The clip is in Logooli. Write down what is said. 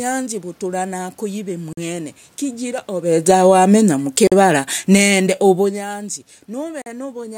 uvuyanzi vuturana kuyive umwene kijira oveza wamenya mukivara ninde uvuyanzi. nove nuvuyanzi